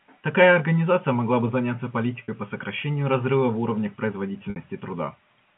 Такая организация могла бы заняться политикой по сокращение разрыва в уровнях производительности труда.